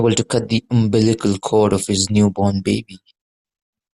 to cut the umbilical cord of his newborn baby.